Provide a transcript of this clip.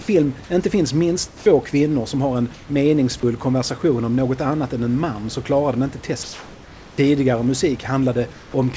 film inte finns minst två kvinnor som har en meningsfull konversation om något annat än en man så klarar den inte testet tidigare musik handlade om